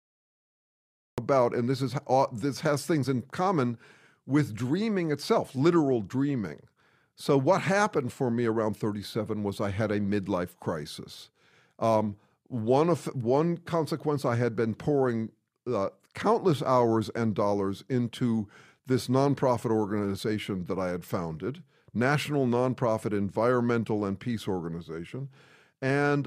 about, and this is uh, this has things in common with dreaming itself, literal dreaming. So, what happened for me around 37 was I had a midlife crisis. Um, one, of, one consequence, I had been pouring uh, countless hours and dollars into this nonprofit organization that I had founded, National Nonprofit Environmental and Peace Organization. And